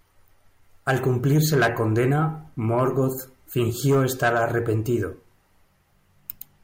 Al cumplirse la condena, Morgoth fingió estar arrepentido.